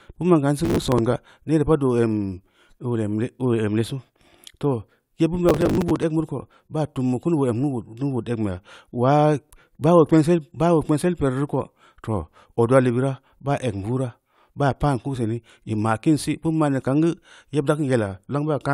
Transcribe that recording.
bin ma’n kan singeu songa, neere pad oo em lesu. Too, yebbin bi baa tum bu kunu baa em nuu-bood egn beya, ulaa baa oo kpengsel pereu reu ko, too odudbe bira baa egn bura baa pan ku useni ī ma’ kim si bin ma’n neu kam geu yeb da kim yela, lang baa kam